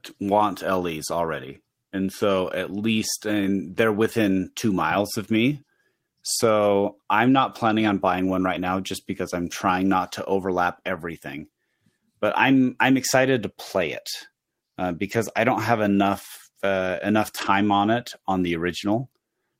want LEs already, and so at least and they're within two miles of me. So I'm not planning on buying one right now, just because I'm trying not to overlap everything but I'm I'm excited to play it uh, because I don't have enough uh, enough time on it on the original,